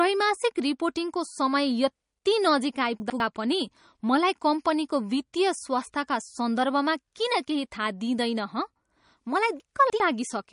त्रैमासिक रिपोर्टिङको समय यति नजिक आइपुग्दा पनि मलाई कम्पनीको वित्तीय स्वास्थ्यका सन्दर्भमा किन केही थाहा दिइँदैन, हँ? मलाई दिक्क लागिसक्यो।